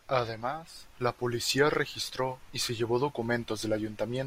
Además, la policía registró y se llevó documentos del ayuntamiento